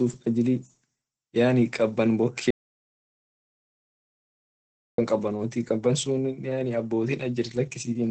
kaban boke ak kabonotu kaban sunne inama ach jir lakis